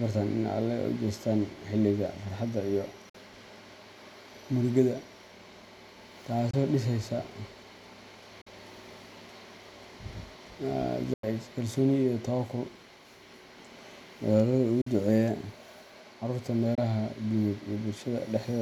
bartaan in ay Alle u jeestaan xilliga farxadda iyo murugada, taasoo dhisaysa zaid. kalsooni iyo tawakkul. Wadaaddu uga duceeyo carruurta meelaha diimeed iyo bulshada dhexdeeda